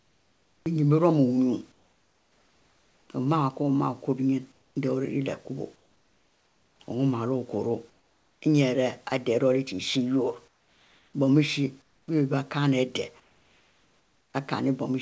bie ninne bie rumu biu wunyu oma ko ma choro bie ninne endieh ori-rie leh kubo ori mele okuro ininne ari rie ade ari ruileh chie urie chie ishieh iwuri mulshieh bie bie kinnu ade, bie kinnu bon|shieh